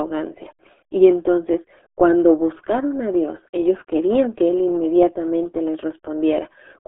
arrogancia. Y entonces, cuando buscaron a Dios, ellos querían que Él inmediatamente les respondiera.